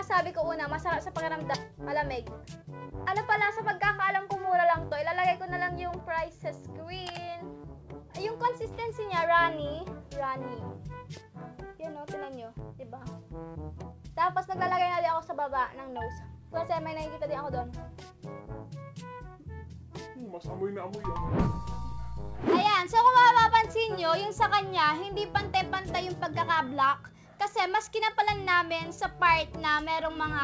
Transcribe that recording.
masabi ko una, masarap sa pakiramdam malamig. Ano pala, sa pagkakaalam ko mura lang to, ilalagay ko na lang yung price sa screen. Yung consistency niya, runny, runny. Yan o, no, tinan nyo, diba? Tapos naglalagay na din ako sa baba ng nose. Kasi may nakikita din ako doon. Hmm, mas amoy na amoy yan. Ah. Ayan, so kung mapapansin nyo, yung sa kanya, hindi pantay-pantay yung pagkakablock. Kasi mas kinapalan namin sa part na merong mga